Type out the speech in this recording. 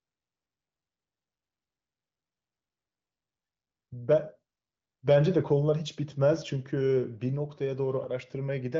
Ben Bence de konular hiç bitmez çünkü bir noktaya doğru araştırmaya